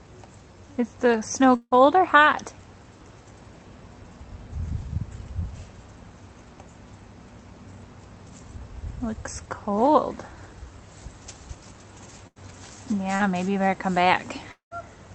Is the snow cold or hot? Looks cold. Yeah, maybe you better come back.